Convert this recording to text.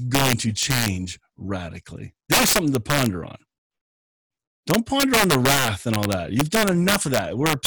going to change radically. There's something to ponder on don't ponder on the wrath and all that. You've done enough of that. We're